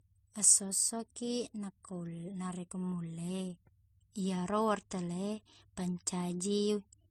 esso-essoki nakau- narekko mulle iyaro wortel e pancaji